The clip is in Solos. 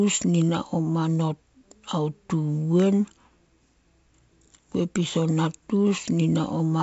nina o manot ao tuwen, huepis o natus nina o